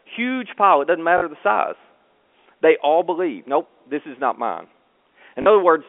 huge pile. It doesn't matter the size. They all believe, nope, this is not mine. In other words,